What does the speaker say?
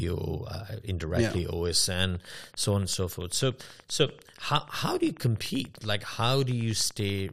HBO uh, indirectly, yeah. OSN, so on and so forth. So, so how how do you compete? Like, how do you stay